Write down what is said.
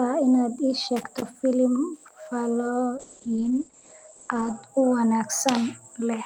inaad ii sheegto filim faallooyin aad u wanaagsan leh